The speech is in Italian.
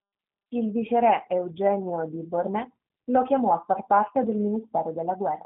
Il viceré Eugenio di Beauharnais lo chiamò a far parte del Ministero della Guerra.